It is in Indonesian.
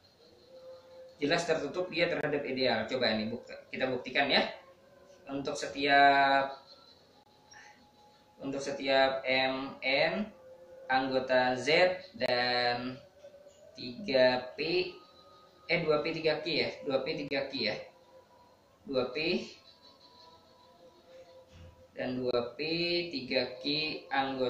Jelas tertutup dia ya terhadap ideal. Coba ini kita buktikan ya. Untuk setiap untuk setiap MN anggota Z dan 3P eh 2P 3Q ya 2P 3Q ya 2P dan 2P 3Q anggota